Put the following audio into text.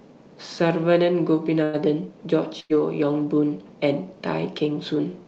Saravanan Gopinathan George Yeo Yong Boon and Tay Kheng Soon